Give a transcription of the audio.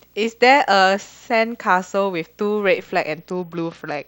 is there a sandcastle with two red flag and two blue flag